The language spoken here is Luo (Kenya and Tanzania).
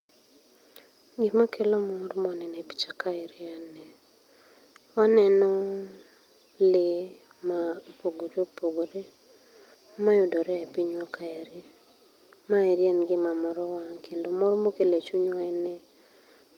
Gikma kelo mor maneo e picha kaeri en ni, waneno lee ma opogore opogore mayudore e pinywa kaeri. Maeri en gima moro wang' kendo mor mokelo e chunywa en ni